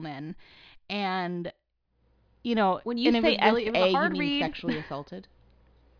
Coleman. And, you know, when you say SA, you mean sexually assaulted?